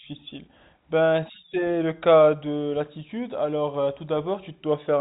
difficile. Ben, si c'est le cas de l'attitude, alors euh, tout d'abord, tu dois faire